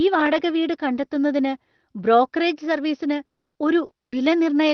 ഈ വാടക വീട് കണ്ടെത്തുന്നതിന് ബ്രോക്കറേജ് സര്‍വീസിനു ഒരു വിലനിർണ്ണയ